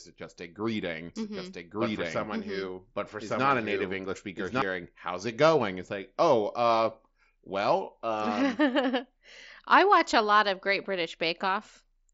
just a greeting. Mm-hmm. But for someone who is not a native English speaker hearing, how's it going? It's like, oh, uh, well, um. I watch a lot of Great British Bake Off.